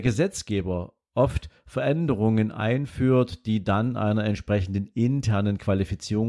Gesetzgeber oft Veränderungen einführt, die dann einer entsprechenden internen